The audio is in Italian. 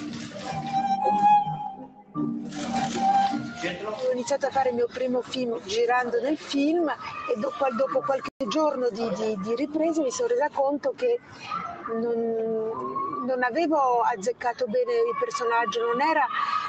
iniziato a fare il mio primo film girando nel film e do, dopo qualche giorno di, di, di riprese mi sono resa conto che non, non avevo azzeccato bene il personaggio, non era